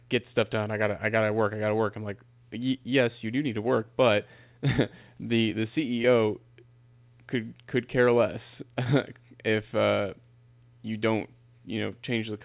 get stuff done I gotta I gotta work I gotta work I'm like yes you do need to work but the the CEO could could care less if uh, you don't you know change the